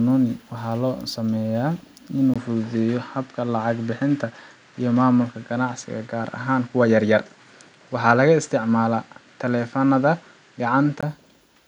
Mkononi waxaa loo sameeyay inuu fududeeyo habka lacag bixinta iyo maamulka ganacsiga gaar ahaan kuwa yaryar. Waxaa laga isticmaalaa taleefannada gacanta